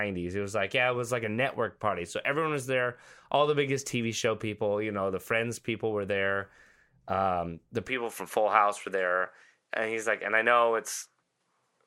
90s. It was like, yeah, it was like a network party. So everyone was there. All the biggest TV show people, you know, the Friends people were there. Um, the people from Full House were there. And he's like, and I know it's,